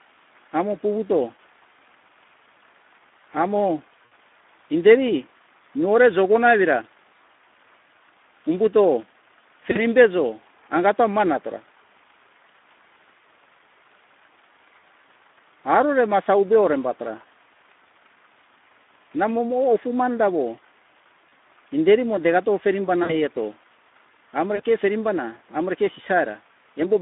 amo puwuto amo inderi noro juguna evira umbuto ferim bejo angato mana atora arore masau be orem batora namo mowo fu manda wo inderi mo degato oferim bana ieto amore ke ferim bana amore ke sisiaera embo